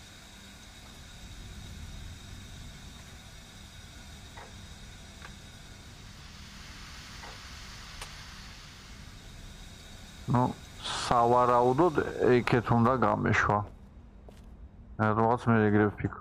ну савараудот ეგეთ უნდა გამეშვა რაღაც მე ეგრე ვფიქრობ